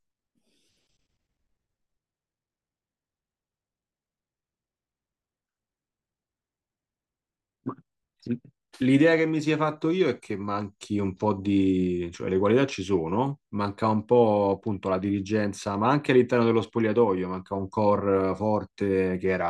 Ma- L'idea che mi sia fatto io è che manchi un po' di, cioè le qualità ci sono, manca un po' appunto la dirigenza, ma anche all'interno dello spogliatoio, manca un core forte che era